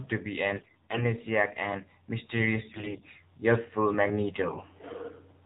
to be an amnesiac and mysteriously youthful Magneto.